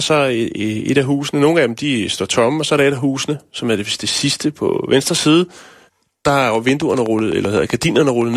så et, et af husene, nogle af dem de står tomme, og så er der et af husene, som er det, det sidste på venstre side. Der er jo vinduerne rullet, eller hedder gardinerne rullet